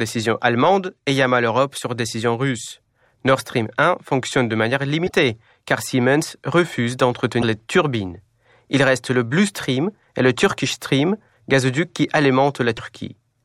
décision allemande et Yamal Europe sur décision russe. Nord Stream 1 fonctionne de manière limitée, car Siemens refuse d'entretenir les turbines. Il reste le Blue Stream et le Turkish Stream, gazoducs qui alimentent la Turquie.